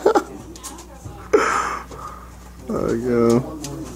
There we go.